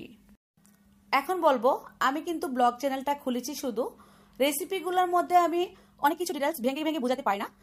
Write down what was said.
এখন বলবো আমি কিন্তু ব্লগ চ্যানেলটা খুলেছি শুধু রেসিপিগুলোর মধ্যে আমি অনেক কিছু ডিটেলস ভেঙে ভেঙে বোঝাতে পারি না